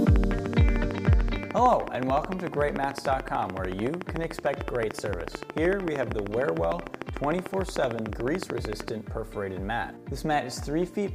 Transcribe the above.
Hello, and welcome to GreatMats.com, where you can expect great service. Here we have the Wearwell 24-7 grease-resistant perforated mat. This mat is 3 feet